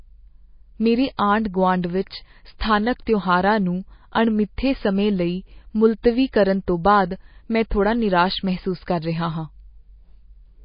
ਮੇਰੇ ਆਂਢ ਗੁਆਂਢ ਵਿੱਚ ਸਥਾਨਕ ਤਿਉਹਾਰਾਂ ਨੂੰ ਅਣਮਿੱਥੇ ਸਮੇਂ ਲਈ ਮੁਲਤਵੀ ਕਰਨ ਤੋਂ ਬਾਅਦ ਮੈਂ ਥੋੜ੍ਹਾ ਨਿਰਾਸ਼ ਮਹਿਸੂਸ ਕਰ ਰਿਹਾ ਹਾਂ